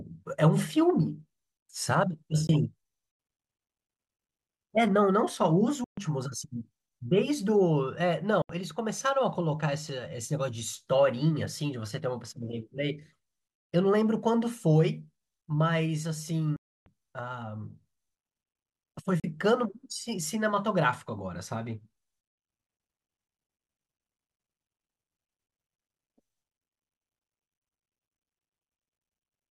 é um filme, sabe? Assim, é, não, não só os últimos, assim, desde o... É, não, eles começaram a colocar esse, esse negócio de historinha, assim, de você ter uma pessoa de gameplay. Eu não lembro quando foi, mas, assim, ah, foi ficando ci- cinematográfico agora, sabe?